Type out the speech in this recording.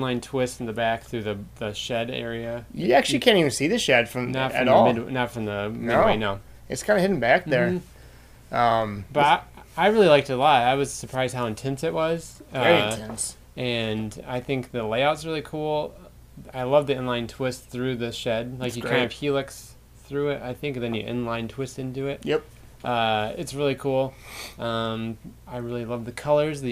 inline twist in the back through the, the shed area. You actually can't even see the shed from, not from at all. Mid, not from the midway, no. no. It's kind of hidden back mm-hmm. there. Mm-hmm. Um, but I, I, really liked it a lot. I was surprised how intense it was. Very uh, intense. And I think the layout's really cool. I love the inline twist through the shed. Like it's you great. kind of helix through it, I think, and then you inline twist into it. Yep. Uh, it's really cool. Um, I really love the colors, the